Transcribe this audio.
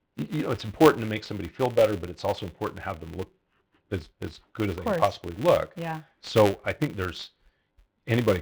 You know, it's important to make somebody feel better, but it's also important to have them look as as good as they can possibly look. Yeah. So I think there's anybody